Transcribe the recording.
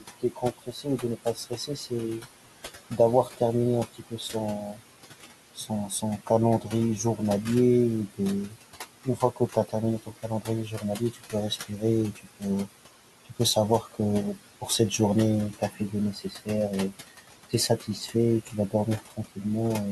décompresser ou de ne pas stresser, c'est d'avoir terminé un petit peu son, son, son calendrier journalier. et de, une fois que tu as terminé ton calendrier journalier, tu peux respirer, et tu peux, tu peux savoir que pour cette journée, tu as fait le nécessaire et tu es satisfait, tu vas dormir tranquillement.